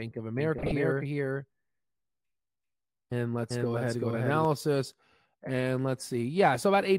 Bank of America here. And let's go ahead and go to analysis. And let's see. Yeah, so about